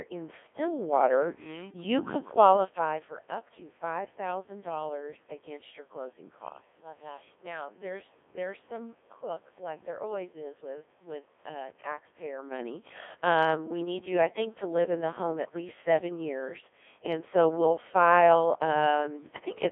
in Stillwater, mm-hmm. you mm. could qualify for up to $5,000 against your closing costs. Love that. Now, there there's there's some hooks like mm-hmm. there always is with with uh, taxpayer money. Um, we need you, I think, to live in the home at least seven years, and so we'll file. Um, I think